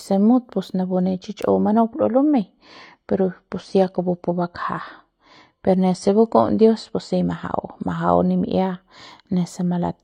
se mut napu ne chichu manup lu'ui lumei pero pus ya kupu bakja per nese baku'uts dios pus si majau majau ne mi'ia ne se